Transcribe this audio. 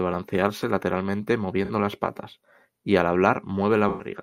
balancearse lateralmente moviendo las patas, y al hablar mueve la barriga.